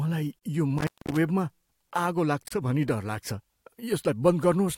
मलाई यो माइक्रोवेवमा आगो लाग्छ भनी डर लाग्छ। यसलाई बन्द गर्नुहोस्